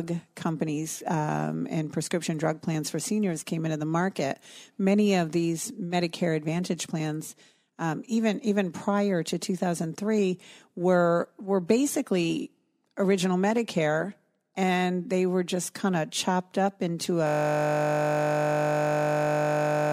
companies um, and prescription drug plans for seniors came into the market many of these medicare advantage plans um, even even prior to 2003 were were basically original Medicare, and they were just kind of chopped up into a,